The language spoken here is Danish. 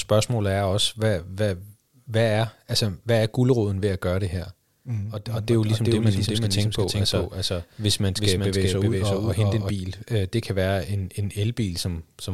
spørgsmålet er også, hvad, hvad, hvad er, altså, hvad er guldråden ved at gøre det her? Mm. Og, og det er jo ligesom det, man ligesom skal tænke på. Altså, hvis man skal bevæge sig ud og, og hente en bil, øh, det kan være en, en elbil, som, som